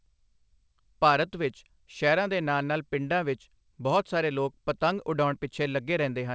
ਭਾਰਤ ਵਿੱਚ, ਸ਼ਹਿਰਾਂ ਦੇ ਨਾਲ ਨਾਲ ਪਿੰਡਾਂ ਵਿੱਚ ਬਹੁਤ ਸਾਰੇ ਲੋਕ ਪਤੰਗ ਉਡਾਉਣ ਪਿੱਛੇ ਲੱਗੇ ਰਹਿੰਦੇ